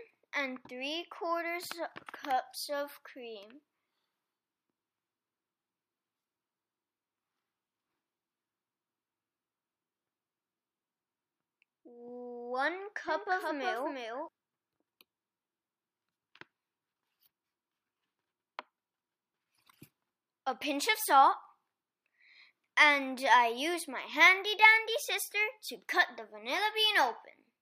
and three quarters cups of cream. One cup of milk. a pinch of salt, and I use my handy dandy sister to cut the vanilla bean open.